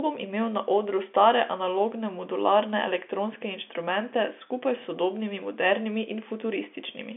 bom imel na odru stare analogne modularne elektronske inštrumente skupaj s sodobnimi modernimi in futurističnimi.